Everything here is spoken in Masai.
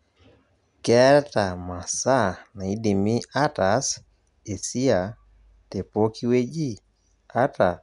Keeta masaa naidimi ataas esia te poki weji, ata